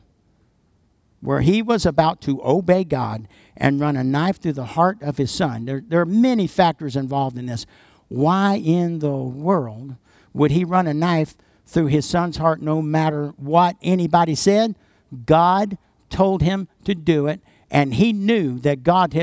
where he was about to obey God and run a knife through the heart of his son. There, there are many factors involved in this. Why in the world would he run a knife through his son's heart no matter what anybody said? God told him to do it, and he knew that God had